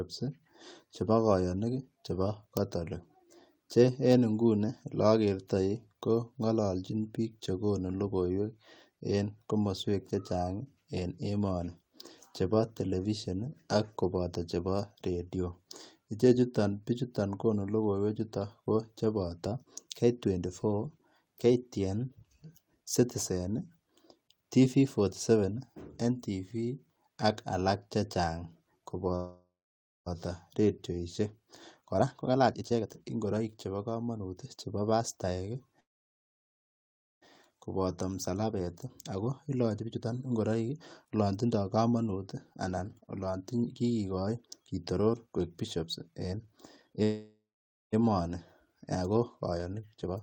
[] che bo kayaniik ab katholik che en nguni ele agertai ko ngalachiin biik chegonuu logoiwek en komosweek chechaang ii en emanii chebo [] television [] ak kobataa chebo []radio[] ichechutaan bichutoon konuu logoiwek chutoon ko kobataa []k24[] []ktn[] [] citizen [][] tv47[] [] NTV [] ak alaak chechaang kobataa radioisheek ak kalaach ichegeet ingoraik chebo kamanut ii che bo pastaek ii kobataa msalabeet ii ako ilachii bichutoon ingoraik olaan tindaa kamanuut anan ko olaan kikitoror koek[] bishops [] en emanii ago kayaniik chebo